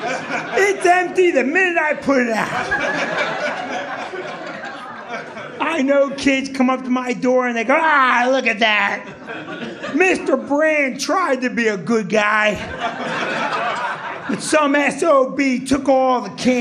it's empty the minute I put it out. I know kids come up to my door and they go, ah, look at that. Mr. Brand tried to be a good guy, but some SOB took all the candy